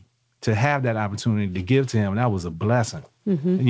to have that opportunity to give to him, that was a blessing. Mm-hmm.